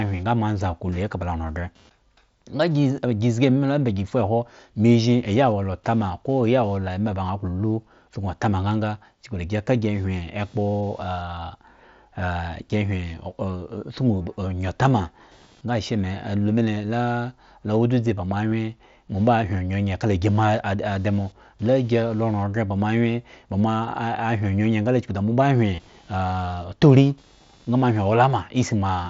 Ahyen nga moa mze akuluhe eka lo ran gre ngu gi zgi ami lo nga omba fu ehwo me zhin ayi wo la otama ko ayi wo la ema ba klo lu sukun tama nganga chuku gi e ka gi hyen ekpi gi hyen mu nye otama ma ashe me nga alu ma la wo dzi ba moanyen mo mvo ahyen onyenye kala gi moadama gi lo ra gre ba moanbuyen hyen nga le chuku da ma hyen turi nga mo hyen owlama isi